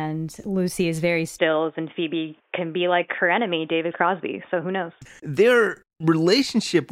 and Lucy is very stills, and Phoebe can be like her enemy, David Crosby. So who knows? They're relationship